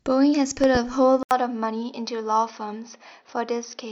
Boeing has put a whole lot of money into law firms for this